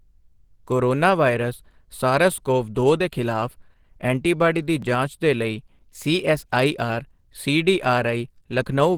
corona virus SARS CoV ਦੋ ਦੇ ਖ਼ਿਲਾਫ਼ ਐਂਟੀਬਾਡੀ ਦੀ ਜਾਂਚ ਦੇ ਲਈ ਸੀਐੱਸਆਈਆਰ ਸੀਡੀਆਰਆਈ, ਲਖਨਊ